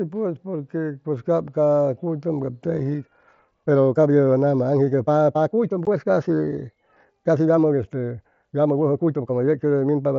pues pues cap ca cuytʉm cap teji pero cap ye nama anji ye pacuytʉm pues casi casi yamʉg este yamʉ wʉjʉ cuytʉm como yeg te minpa